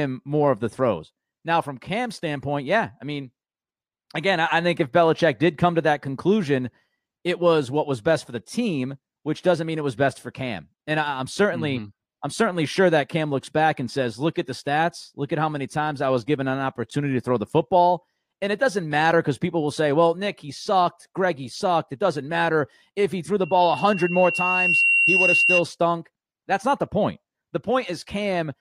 him more of the throws. Now, from Cam's standpoint, yeah, I mean, again, I think if Belichick did come to that conclusion, it was what was best for the team, which doesn't mean it was best for Cam. And I, am certainly, mm-hmm. I'm certainly sure that Cam looks back and says, "Look at the stats. Look at how many times I was given an opportunity to throw the football." And it doesn't matter because people will say, "Well, Nick, he sucked. Greg, he sucked. It doesn't matter if he threw the ball a hundred more times, he would have still stunk." That's not the point. The point is Cam